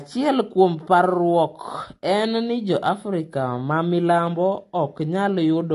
Achiel kuom parruok en ni jo Afrika ma Milambo ok nyal yudo